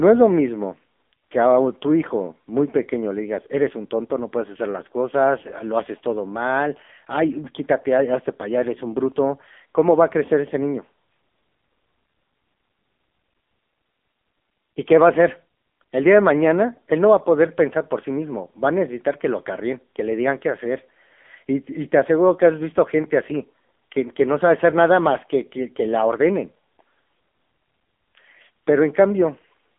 no es lo mismo que a tu hijo muy pequeño le digas, eres un tonto, no puedes hacer las cosas, lo haces todo mal, ay, quítate, ay, hazte para allá, eres un bruto. ¿Cómo va a crecer ese niño? ¿Y qué va a hacer? El día de mañana, él no va a poder pensar por sí mismo, va a necesitar que lo acarrien, que le digan qué hacer. Y, y te aseguro que has visto gente así, que, que no sabe hacer nada más que, que, que la ordenen. Pero en cambio,